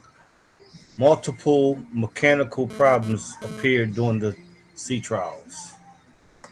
Multiple mechanical problems appeared during the sea trials.